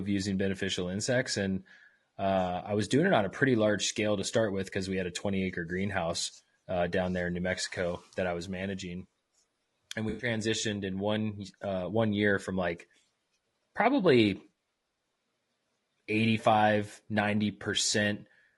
of using beneficial insects. And uh, I was doing it on a pretty large scale to start with because we had a 20 acre greenhouse uh, down there in New Mexico that I was managing, and we transitioned in one uh, one year from like probably 85 90 percent